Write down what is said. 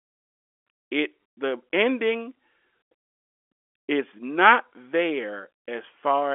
It the ending is not there as far